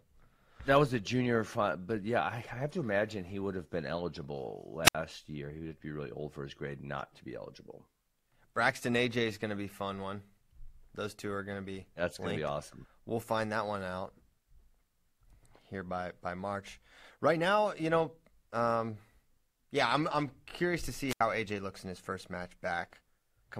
that was a junior fund, but yeah, I, I have to imagine he would have been eligible last year. He would be really old for his grade not to be eligible. Braxton AJ is going to be fun one. Those two are going to be that's going to be awesome. We'll find that one out here by by March. Right now, you know, um, yeah, I'm I'm curious to see how AJ looks in his first match back,